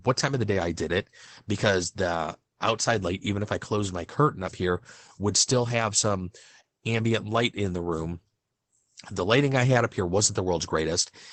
what time of the day I did it, because the outside light, even if I closed my curtain up here, would still have some ambient light in the room the lighting I had up here wasn't the world's greatest.